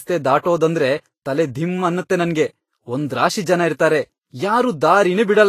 ರಸ್ತೆ ದಾಟೋದಂದ್ರೇ ತಲೆ ಧಿಂ ಅನ್ನತ್ತೆ ನಂಗೆ, ಒಂದ್ರಾಶಿ ಜನ ಇರ್ತಾರೆ, ಯಾರೂ ದಾರಿನೇ ಬಿಡಲ್ಲ